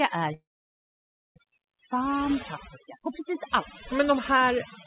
är fantastiska på precis allt. Men de här...